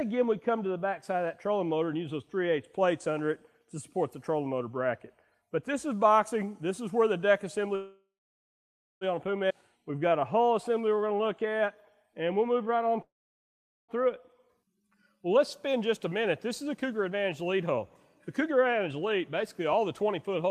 again, we come to the back side of that trolling motor and use those 3 8 plates under it to support the trolling motor bracket. But this is boxing. This is where the deck assembly on a Puma We've got a hull assembly we're going to look at, and we'll move right on through it. Well, let's spend just a minute. This is a Cougar Advantage Elite hull. The Cougar Advantage Elite, basically all the 20-foot